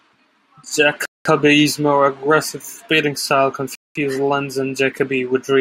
Jacoby's more aggressive bidding style confused Lenz and Jacoby withdrew